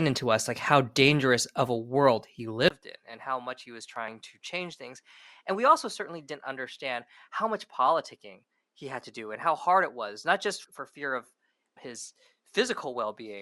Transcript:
into us like how dangerous of a world he lived in and how much he was trying to change things and we also certainly didn't understand how much politicking he had to do and how hard it was not just for fear of his physical well-being